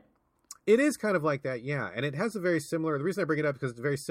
It is kind of like that, yeah. And it has a very similar. The reason I bring it up because it's very